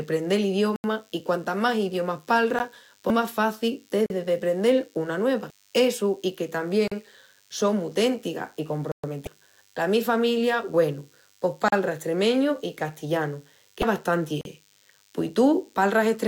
deprendel idiomas i quantas más idiomas palras pos más faci t'es de deprendel una nueva. Essu i que tamién só mu téntiga i comprometía. La mi familia, güenu, pos palra estremeñu i castillanu, que bastanti es. Pui tú, palras